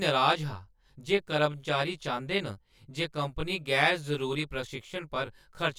नराज हा जे कर्मचारी चांह्‌दे न जे कंपनी गैर जरूरी प्रशिक्षण पर खर्च